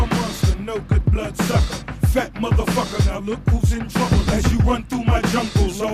a monster, no good blood sucker. Fat motherfucker, now look who's in trouble. As you run through my jungles, all